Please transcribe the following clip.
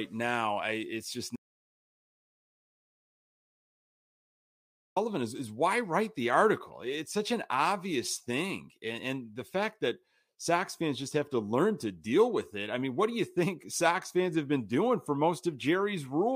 now. I, it's just Sullivan is, is why write the article? It's such an obvious thing. And, and the fact that Sox fans just have to learn to deal with it. I mean, what do you think Sox fans have been doing for most of Jerry's rule?